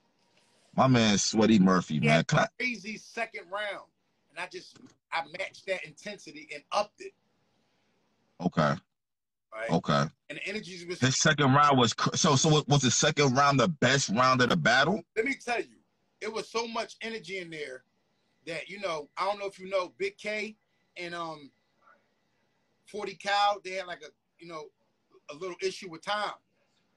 My man, Sweaty Murphy, man. Crazy second round. I just I matched that intensity and upped it. Okay. Right? Okay. And the energies was. This second round was so. So was the second round the best round of the battle? Let me tell you, it was so much energy in there that you know I don't know if you know Big K and um Forty Cow. They had like a you know a little issue with time.